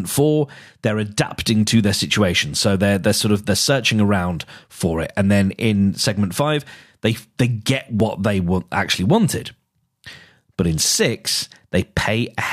four, they're adapting to their situation. So they're they're sort of they're searching around for it. And then in segment five, they they get what they want, actually wanted. But in six, they pay a